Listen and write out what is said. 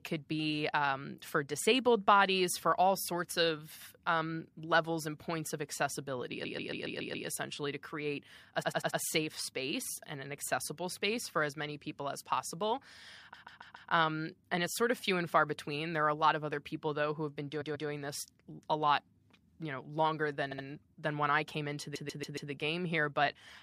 could be um, for disabled bodies, for all sorts of um, levels and points of accessibility, essentially, to create a safe space and an accessible space for as many people people as possible. Um, and it's sort of few and far between. There are a lot of other people, though, who have been doing this a lot you know longer than than when I came into the game here, but